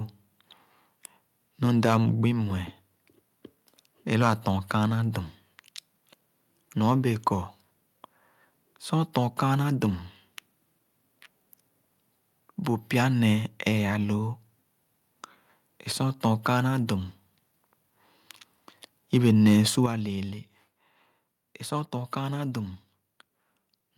nu mda gbi mue é loo aton kāānā dum nor bēē kor sor ō ton kāāni dum, bu pya-nēē ēē-aloo. Ē sor óton kāānà dum, yibe nēē su-a leele. É sor óton kāānà dum,